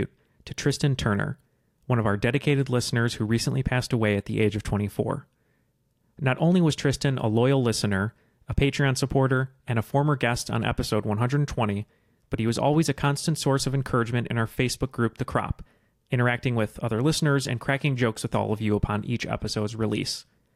to Tristan Turner, one of our dedicated listeners who recently passed away at the age of 24. Not only was Tristan a loyal listener, a Patreon supporter, and a former guest on episode 120, but he was always a constant source of encouragement in our Facebook group, The Crop, interacting with other listeners and cracking jokes with all of you upon each episode's release.